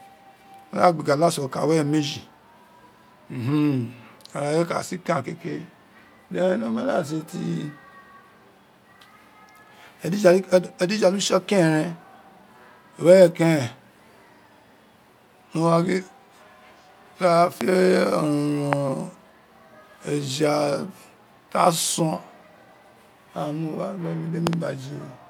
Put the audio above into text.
ma da gba galas okan were me ji hmml ara we a da sinka kekire then o wo da tse ti ojijala ojukse-oberen mo wa re ra fe oron ron eja ta son mo wa